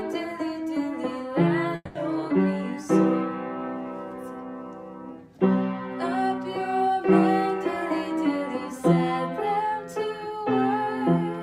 away.